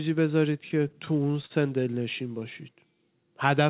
بذارید که تو اون سن دلنشین باشید هدف